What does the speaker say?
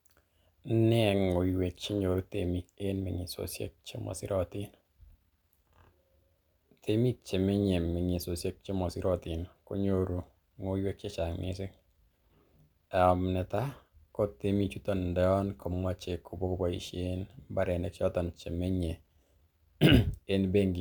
Nee ng'oiwek chenyoru temik en mengisosiek chemosirotin? Temik che menye mengisosiek chemosirotin konyoru ng'oiywek che chang mising, konetai ko temichuto ndoyon komoche kobokoboishen mbarenik choton che menye en benkishek